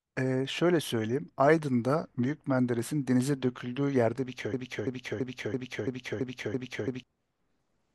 Ee, şöyle söyleyeyim. Aydın'da Büyük Menderes'in denize döküldüğü yerde bir köy.